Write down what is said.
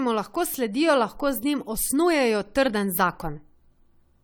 mu lahko sledijo, lahko z njim osnujejo trden zakon.